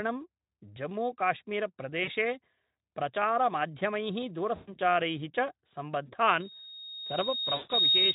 जम्मूकाश्मीरप्रदेशे प्रचारमाध्यमैः दूरसञ्चारैः च सम्बद्धान् सर्वप्रमुखविशेषान्